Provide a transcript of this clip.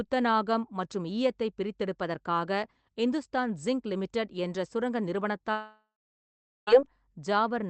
துத்தநாகம் மற்றும் ஈயத்தைப் பிரித்தெடுப்பதற்காக இந்துஸ்தான் ஜிங்க் லிமிடட் என்ற சுரங்க நிறுவனத்தால் நகரியம் ஜாவர்